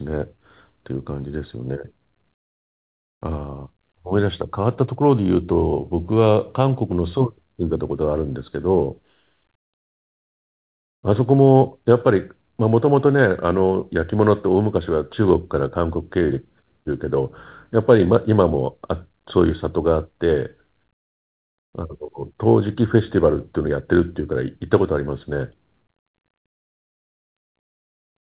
ね、っていう感じですよね。ああ、思い出した。変わったところで言うと、僕は韓国のソウルに住んでたことがあるんですけど、あそこもやっぱり、まあ、もともとね、あの焼き物って大昔は中国から韓国経由でってうけど、やっぱり今、今もあ、そういう里があって、あの陶磁器フェスティバルっていうのをやってるっていうから行ったことありますね。